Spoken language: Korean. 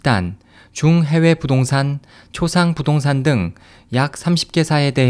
집단, 중해외 부동산, 초상 부동산 등 약 30개사에